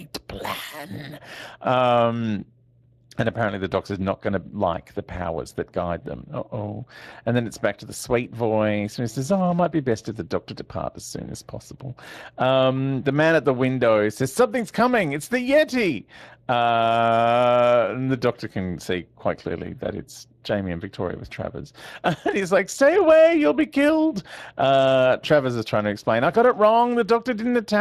plan. Um, and apparently, the doctor's not going to like the powers that guide them. oh. And then it's back to the sweet voice. And he says, Oh, it might be best if the doctor depart as soon as possible. Um, the man at the window says, Something's coming. It's the Yeti. Uh, and the doctor can see quite clearly that it's Jamie and Victoria with Travers. And he's like, stay away, you'll be killed. Uh, Travers is trying to explain, I got it wrong. The doctor didn't attack